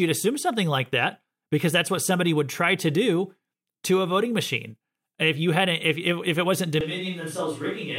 you'd assume something like that because that's what somebody would try to do to a voting machine. If you hadn't, if, if, if it wasn't Dominion themselves rigging it,